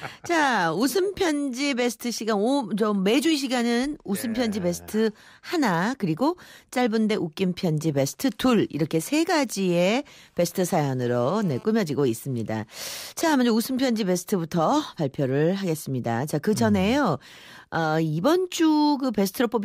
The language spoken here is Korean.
자, 웃음편지 베스트 시간, 오, 저 매주 이 시간은 웃음편지 예. 베스트 하나, 그리고 짧은데 웃긴 편지 베스트 둘, 이렇게 세 가지의 베스트 사연으로 네, 꾸며지고 있습니다. 자, 먼저 웃음편지 베스트부터 발표를 하겠습니다. 자, 그 전에요. 음. 어, 이번 주 그 베스트로 뽑힌